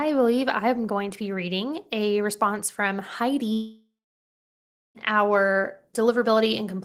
believe I'm going to be reading a response from Heidi, our deliverability and